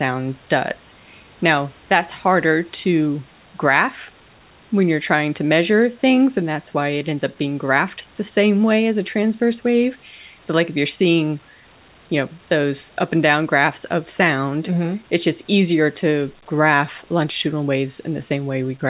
sound does. Now, that's harder to graph when you're trying to measure things, and that's why it ends up being graphed the same way as a transverse wave. So, like if you're seeing, you know, those up and down graphs of sound, mm-hmm. it's just easier to graph longitudinal waves in the same way we